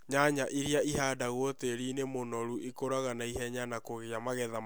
Nyanya iria ihandagwo tĩĩri-inĩ mũnorũ ĩkuraga naihenya na kugĩa magetha